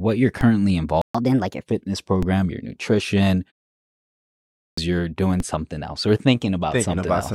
what you're currently involved in, like your fitness program, your nutrition, you're doing something else or thinking about thinking something about else.